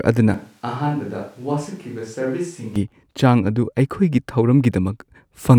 ꯑꯗꯨꯅ ꯑꯍꯥꯟꯕꯗ ꯋꯥꯁꯛꯈꯤꯕ ꯁꯔꯚꯤꯁꯁꯤꯡꯒꯤ ꯆꯥꯡ ꯑꯗꯨ ꯑꯩꯈꯣꯏꯒꯤ ꯊꯧꯔꯝꯒꯤꯗꯃꯛ